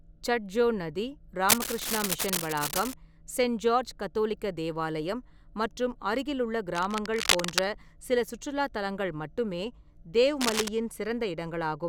சட்ஜோ நதி, ராமகிருஷ்ணா மிஷன் வளாகம், Saint George கத்தோலிக்க தேவாலயம் மற்றும் அருகிலுள்ள கிராமங்கள் போன்ற சில சுற்றுலா தலங்கள் மட்டுமே தியோமாலியின் சிறந்த இடங்களாகும்.